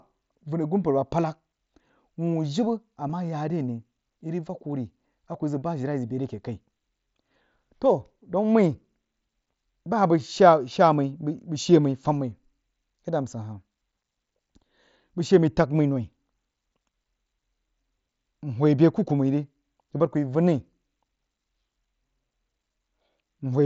agumpər abamkpəg lag wuh jibbə ama ya re ne yi vak kuh ri aku zəg ba jirenai zəg beh ri keh kai toh daun mai ba bəg shan mai əg shee mai fam mai yadd a sid hah bəg shee mai tə mai noi mhwoi beh kuku mai ri bəg bad kuyi vanni mhwoi